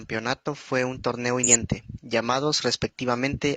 campeonato fue un torneo independiente, llamados respectivamente